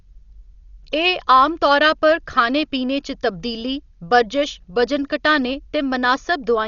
एह्‌‌ आमतौरा पर खाने पीने च तब्दीली, बर्जश, वजन घटाने ते मनासब